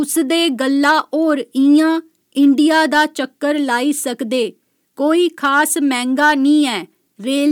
उस दे गल्ला होर इं'या इंडिया दा चक्कर लाई सकदे कोई खास मैंह्गा निं ऐ रेल